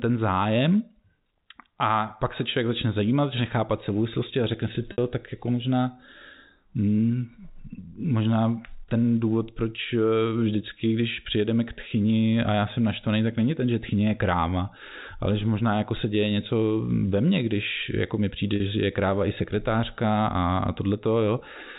ten zájem, a pak se člověk začne zajímat, začne chápat se a řekne si, jo, tak jako možná, hmm, možná ten důvod, proč eh, vždycky, když přijedeme k tchyni a já jsem naštvaný, tak není ten, že tchyně je kráva, ale že možná jako se děje něco ve mně, když jako mi přijde, že je kráva i sekretářka a tohleto, jo.